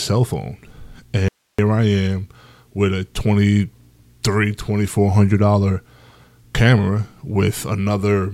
cell phone. And here I am with a 2300 $2,400 camera with another,